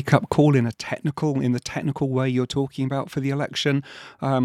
call in a technical, in the technical way you're talking about for the election. Um,